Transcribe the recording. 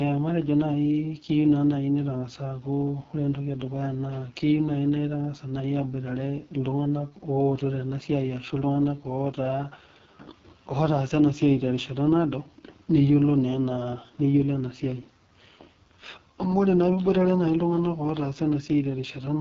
naa naaji na ore entoki edukuya naa keyieu naa ingas aboitare iltunganak ooto tena siai ashu iltunganak otaasa ena siai terishata naado, neyiolo ena siai. Amu ore naa opee iboitare iltunganak otaasa ena siai terishata